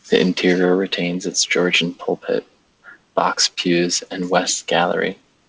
The interior retains its Georgian pulpit, box pews and west gallery.